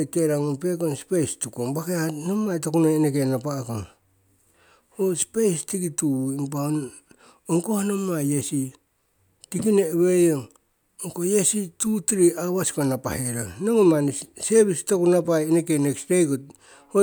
teller ngung pekong space noi tukong wakoya nommai tokunoi eneke napa'kong. Ho space tiki tuyu ongkoh nommai yesi tiki ne'weiong ongko yesii tu tri hours ko napaherong, nongu manni ho sevis toku napai eneke next day ko